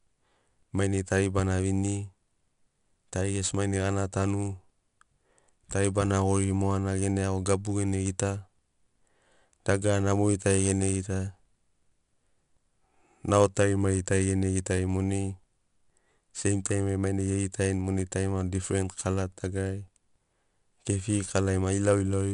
mainai tari bana viniri, tari gesi mainai gana tanu, tari bana goriri mogana gene iago gabu gene gita dagara namori tari gene gita nao tarimari tari gene gitari monai seim tarimari mainai gegitarini monai tarima tu different kala dagarari kefiri kalari maki ilauilauri